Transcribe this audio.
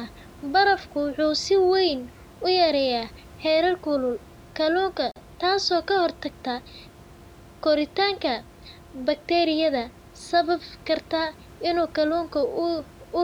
ah. Barafku wuxuu si weyn u yareeyaa heerkulka kalluunka, taasoo ka hortagta koritaanka bakteeriyada sababi karta inuu kalluunku ur